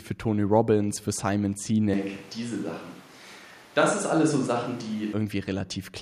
für Tony Robbins, für Simon Sinek, diese Sachen. Das ist alles so Sachen, die irgendwie relativ